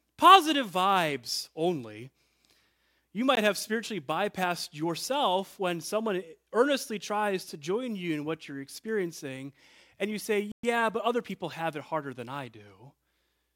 Positive vibes only. You might have spiritually bypassed yourself when someone earnestly tries to join you in what you're experiencing, and you say, Yeah, but other people have it harder than I do.